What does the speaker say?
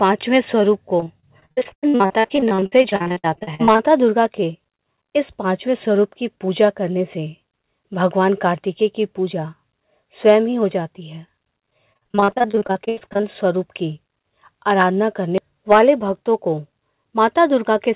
पांचवें स्वरूप को स्कंद माता के नाम से जाना जाता है माता दुर्गा के इस पांचवें स्वरूप की पूजा करने से भगवान कार्तिकेय की पूजा स्वयं ही हो जाती है माता दुर्गा के स्कंद स्वरूप की आराधना करने वाले भक्तों को माता दुर्गा के